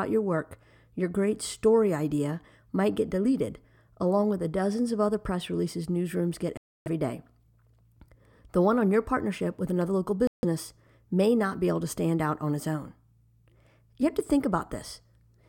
your work, your great story idea might get deleted, along with the dozens of other press releases newsrooms get every day. The one on your partnership with another local business may not be able to stand out on its own. You have to think about this.